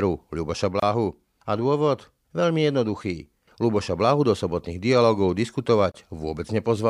Smeru Ľuboša Blahu. A dôvod? Veľmi jednoduchý. Ľuboša Blahu do sobotných dialogov diskutovať vôbec nepozvala.